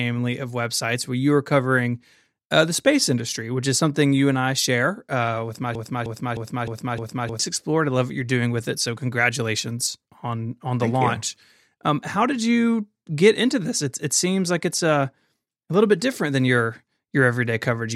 family of websites where you are covering. Uh, the space industry, which is something you and I share uh, with my Explored. I love what you're doing with it. So, congratulations on on the Thank launch. Um, how did you get into this? It it seems like it's a uh, a little bit different than your your everyday coverage